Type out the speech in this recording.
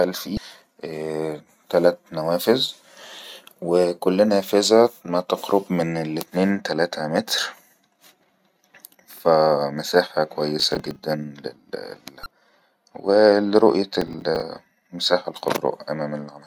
فيه فيه تلت نوافز وكل نوافزه ما تقرب من الاتنين تلاته متر فمساحة كويسه جدن للهوا ورؤية المساحة الخضرا أمام العمل